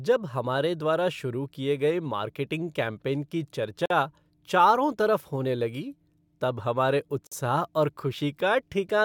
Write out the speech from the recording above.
जब हमारे द्वारा शुरू किए गए मार्केटिंग कैम्पेन की चर्चा चारों तरफ होने लगी तब हमारे उत्साह और खुशी का ठिकाना